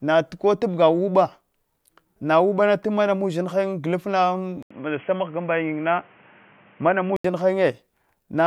nako tap gaba uba na ubana temaya ughisha glfna anvla tha mghga mbayinna mana mun zhirhaye